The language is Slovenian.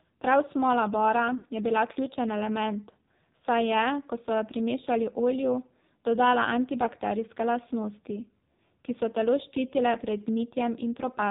Prav smola bora je bila ključen element, saj je, ko so jo primešali olju, dodala antibakterijske lastnosti, ki so telo ščitile pred gnitjem in